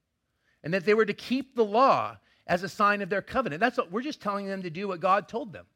and that they were to keep the law as a sign of their covenant. That's what we're just telling them to do what God told them.